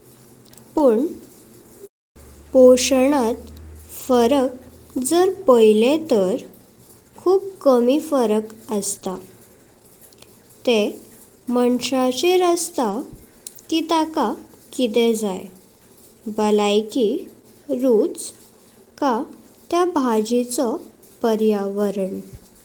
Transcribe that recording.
पण पोषणात फरक जरा पाईल्ले तर खूप कमी फरक असता। ते मंशाचेर असता की तका किदे जाई, बल्याके, रुच का त्या भाजेचो पर्यावरण।